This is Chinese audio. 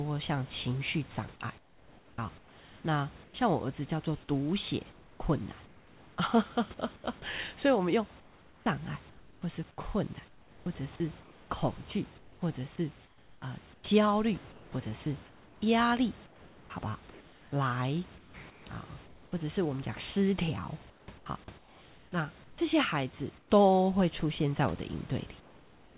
多像情绪障碍，啊，那像我儿子叫做读写困难，所以我们用障碍，或是困难，或者是恐惧，或者是啊焦虑，或者是压力，好不好？来啊，或者是我们讲失调，好，那这些孩子都会出现在我的应对里。